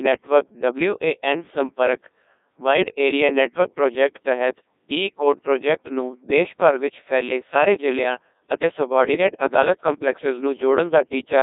network W A N ਸੰਪਰਕ wide area network project ਤਹਿਤ e courts project ਨੂੰ ਦੇਸ਼ ਭਰ ਵਿੱਚ ਫੈਲੇ ਸਾਰੇ ਜ਼ਿਲਿਆਂ ਅਤੇ ਸਬਆਰਡੀਨੇਟ ਅਦਾਲਤ ਕੰਪਲੈਕਸੇਸ ਨੂੰ ਜੋੜਨ ਦਾ ਟੀਚਾ